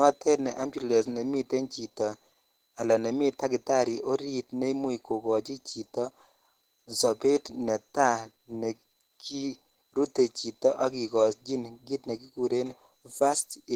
note ne ambulance ne miten chito ala dakitari orit ne imuch kokochi chito sobet netai ne kirutee chito ak kikochin ne kikuren [cs[first